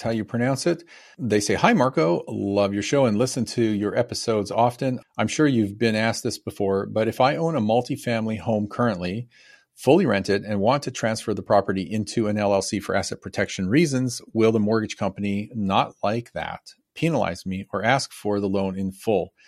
how you pronounce it. They say, Hi, Marco. Love your show and listen to your episodes often. I'm sure you've been asked this before, but if I own a multifamily home currently, fully rented, and want to transfer the property into an LLC for asset protection reasons, will the mortgage company not like that? penalize me or ask for the loan in full.